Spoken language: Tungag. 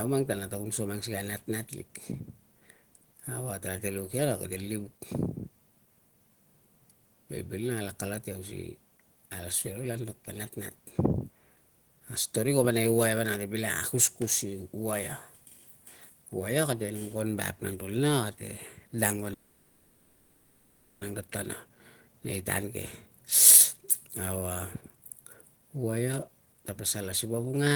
mang tan ate kun so mang sikei a natnat lik au tarate luk ia ate livuk vai bil a kala kalat iau si asui a kula antok natnat a stori ko vanang i waia vanang kate bilangang akuskus i waia. Waia kate nem kon vap a tukulina ate dang vanang tatana nei tan ke au a waia te pasal a siva vunga